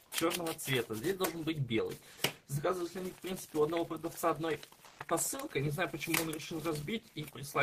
черного цвета. Здесь должен быть белый. Заказывались они, в принципе, у одного продавца одной посылкой. Не знаю, почему он решил разбить и прислать